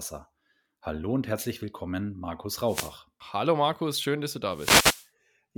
Hallo und herzlich willkommen, Markus Raubach. Hallo Markus, schön, dass du da bist.